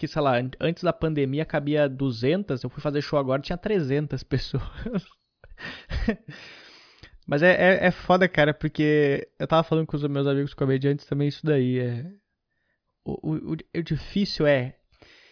que, sei lá, antes da pandemia cabia 200, eu fui fazer show agora tinha 300 pessoas. Mas é, é, é, foda, cara, porque eu tava falando com os meus amigos comediantes também isso daí. É... O, o, o difícil é